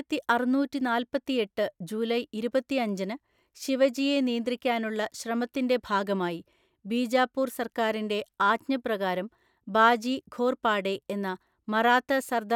ആയിരത്തിഅറുന്നൂറ്റിനാൽപത്തിഎട്ട് July ഇരുപത്തിഅഞ്ചിന് ശിവജിയെ നിയന്ത്രിക്കാനുള്ള ശ്രമത്തിന്റെ ഭാഗമായി ബീജാപൂർ സർക്കാറിന്റെ ആജ്ഞപ്രകാരം ബാജി ഘോർപാഡെ എന്ന മറാത്ത സർദാർ